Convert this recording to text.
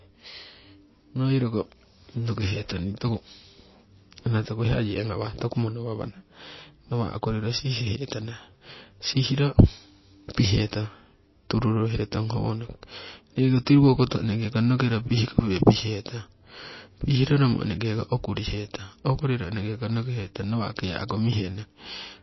onohiroko ngoki hetong ana toku hiya ye ngawah toku mono wamana nawa' okuriro sishihe tana. Sihiro pihetong tururoro hetong howono eneke tiruko koto eneke nokiro pihkupe pihetong pihroromo eneke ko okuri hetong, okuriro eneke ko noki hetong nawa' kiya'ku mihe nong.